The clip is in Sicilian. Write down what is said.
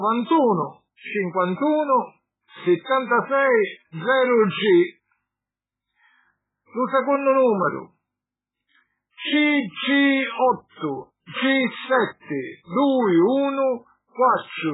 novantunu cinquantunu sittantasei zeru tri. Lu secunnu nùmeru: tri tri ottu tri setti dui unu quattru